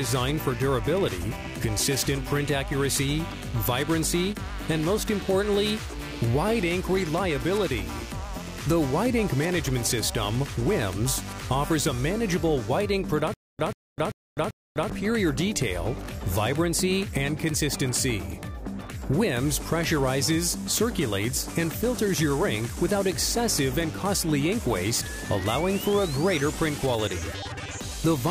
designed for durability, consistent print accuracy, vibrancy, and most importantly, white ink reliability. The White Ink Management System, WIMS, offers a manageable white ink production superior detail, vibrancy, and consistency. WIMS pressurizes, circulates, and filters your ink without excessive and costly ink waste, allowing for a greater print quality. The